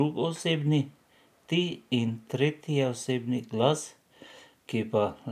drugoosebni ti in tretjeosebni glas, ki pa